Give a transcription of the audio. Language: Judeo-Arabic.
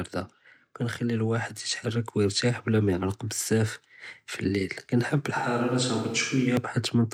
בַּרְדָה, קַנְחַלִי אֶל-וַחַד יִתְחַרֶּק וְיִרְתַּاح בְּלַא מַיַעְרַק בְּזַאף פַל-לֵיל, קַנְחַבּ הַחַרָארָה תֶּהְבֵּט שְׁוַיָה וַחַד אֶתְמְנַעַש